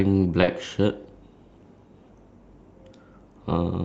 then at the back of the picture there's a guy fishing